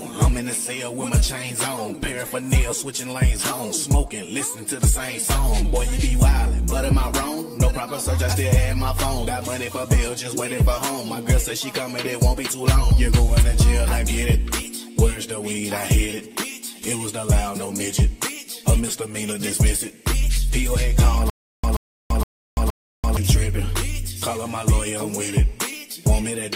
I'm in the cell with my chains on. Paraphernalia, switching lanes home. Smoking, listening to the same song. Boy, you be wildin', but am I wrong? No proper search, I still had my phone. Got money for bill, just waiting for home. My girl said she coming, it won't be too long. You're going to jail, I get it. Where's the weed? I hit it. It was the loud, no midget. A misdemeanor, dismiss it. P.O. had called, you trippin'. Call up my lawyer, I'm with it. Want me to